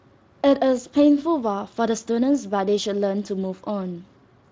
IT is painful for the students but they should learn to move on